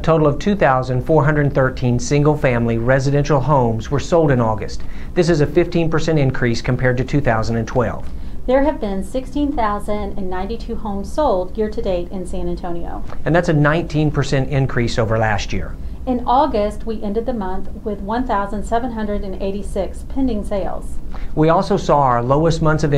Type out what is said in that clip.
total of 2,413 single family residential homes were sold in August. This is a 15% increase compared to 2012. There have been 16,092 homes sold year to date in San Antonio. And that's a 19% increase over last year. In August, we ended the month with 1,786 pending sales. We also saw our lowest months of